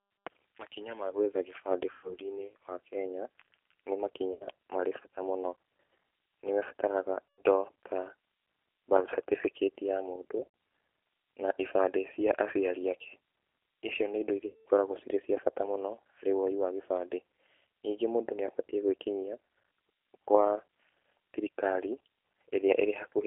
Makinya ma gwetha kĩbandĩ bũrũrinĩ wa Kenya nĩmakinya marĩ bata mũno. Nĩũbataraga indo ta birth certificate ya mũndũ na ibandĩ cia aciari ake icio nĩ indo iria cikoragwo cirĩ cia bata mũno harĩ woi wa gĩbandĩ, ningĩ mũndũ nĩbatie gwĩkinyia gwa thirikari ĩrĩa ĩ hakuhĩ